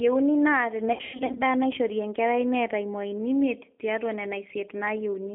eyieuni naa teneshula endaa naishori enkerai neeta imwain imiet tiatwa nena isiet naayieuni